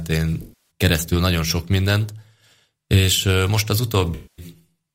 keresztül nagyon sok mindent, és most az utóbbi